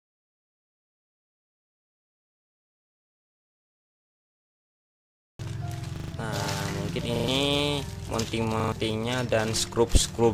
sedikit ini mounting-mountingnya dan skrup-skrupnya